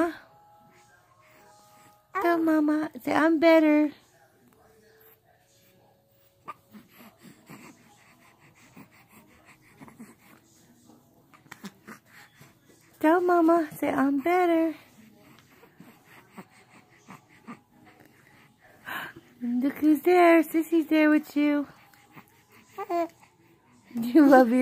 Tell mama. Say, I'm better. Go, Mama. Say, I'm better. Look who's there. Sissy's there with you. Do you love your